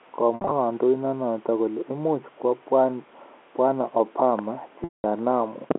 Komwaa kondionoton kole imuuch kwo Bw Obama chehanamu